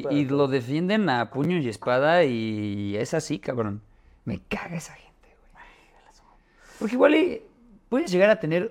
Y lo defienden a puño y espada y es así, cabrón. Me caga esa gente, güey. Porque igual puedes llegar a tener